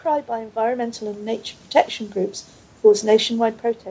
by environmental and nature protection groups caused nationwide protests